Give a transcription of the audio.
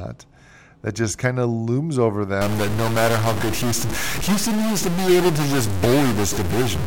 that just kind of looms over them that no matter how good Houston Houston used to be able to just bully this division.